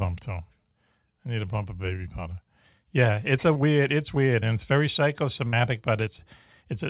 bump too. I need a bump of baby powder. Yeah, it's a weird. It's weird and it's very psychosomatic, but it's it's a